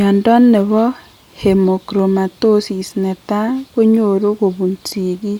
Mnyondo nebo Hemochromatosis netai kenyoru kobun sigiik